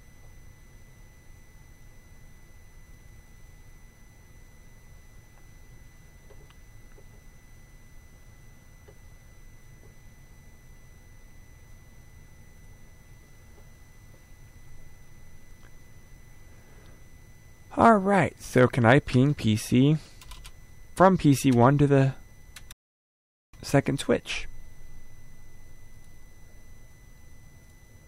Alright, so can I ping PC from PC1 to the second switch?